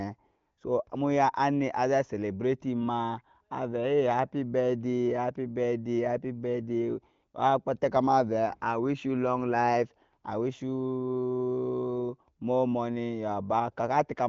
so mu ya anɛɛ a zɛi celebrating ma avɛ happy birth da happy birth day tɛkama vɛ i wish you long life i wish you more money in your bank ka tɛkama